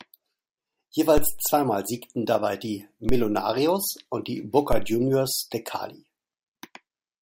Jeweils zweimal siegten dabei die Millonarios und die Boca Juniors de Cali.